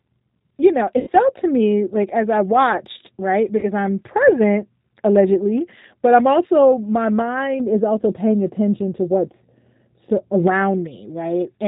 you know, it felt to me like as I watched, right? Because I'm present allegedly, but I'm also my mind is also paying attention to what's so around me, right?